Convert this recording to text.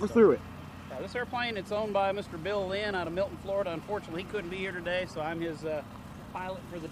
so, us through it. Uh, this airplane, it's owned by Mr. Bill Lynn out of Milton, Florida. Unfortunately, he couldn't be here today, so I'm his uh, pilot for the